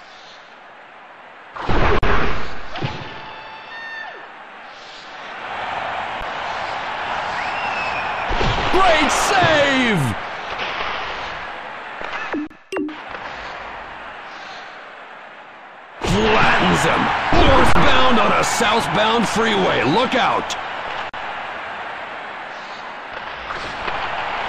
pins him. Northbound on a southbound freeway. Look out.